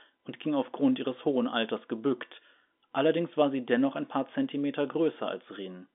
und ging aufgrund ihres hohen Alters gebückt, allerdings war sie dennoch ein paar Zentimeter größer als Rin.